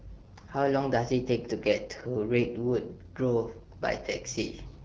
How Long Does IT Take to get to Redwood Grove By Taxi